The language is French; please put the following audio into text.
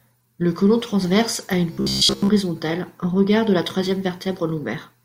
Le côlon transverse a une position horizontale, en regard de la troisième vertèbre lombaire.